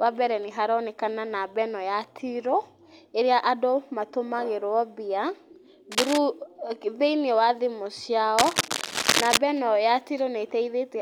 wambere nĩ haroneka namba ĩno ya tirũ, ĩrĩa andũ matũmagĩrwo mbia thĩini wa thimũ ciao. Namba ĩno ya tirũ nĩ ĩteithĩtie